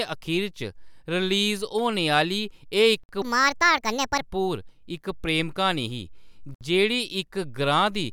अखीर च रिलीज होने आह्‌‌‌ली एह्‌‌ इक मार-धाड़ कन्नै भरपूर इक प्रेम क्हानी ही, जेह्‌‌ड़ी इक ग्रांऽ दी